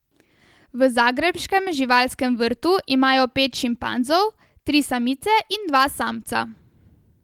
V zagrebškem živalskem vrtu imajo pet šimpanzov, tri samice in dva samca.